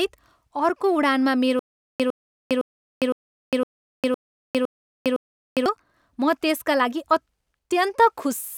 अर्को उडानमा मेरो म त्यसका लागि अत्यन्त खुसी